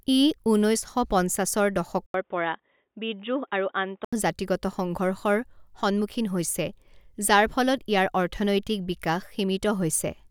ই ঊনৈছ শ পঞ্চাছৰ দশকৰ পৰা বিদ্ৰোহ আৰু আন্তঃ জাতিগত সংঘৰ্ষৰ সন্মুখীন হৈছে যাৰ ফলত ইয়াৰ অৰ্থনৈতিক বিকাশ সীমিত হৈছে।